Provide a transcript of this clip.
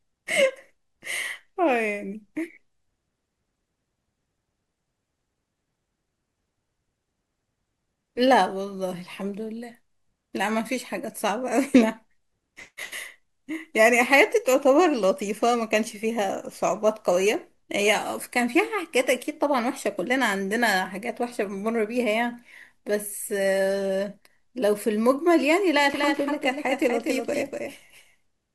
اه يعني لا والله الحمد لله لا ما فيش حاجات صعبة أوي لا يعني حياتي تعتبر لطيفة ما كانش فيها صعوبات قوية هي كان فيها حاجات أكيد طبعا وحشة كلنا عندنا حاجات وحشة بنمر بيها يعني بس آه، لو في المجمل يعني لا الحمد لله كانت حياتي لطيفة يعني